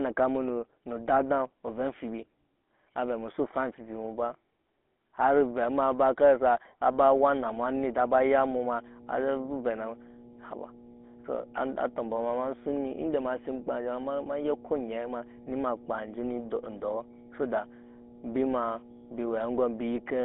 nee amu nu da dama ovɛ amfini avɛ musu fai amfibi ba hari ovɛ oba karasa a ba war na mu anit a ba yamu a ze vuvɛ na haba atɔmbɔ ma ena suŋ ende masin kpaa enje ema ma gyɛp ko oŋyɛ ma na kpaa ndɔɔ so da embi ma mbi we aŋgɔm mbi